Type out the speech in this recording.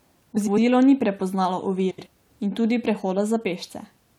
Vozilo ni prepoznalo ovir in tudi prehoda za pešce.